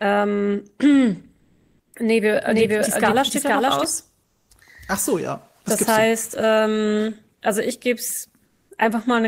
Ähm, Nee, wir, äh, die, die Skala steht ja noch aus. Ach so, ja. Was das heißt, ähm, also ich geb's einfach mal eine